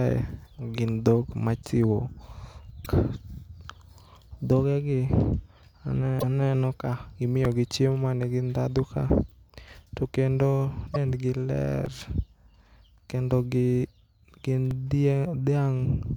kae gin dhok machiwo Dhogegi aneno ka imiyogi chiemo manigi ndhadho ka to kendo dendgi ler kendo gin dhie dhiang'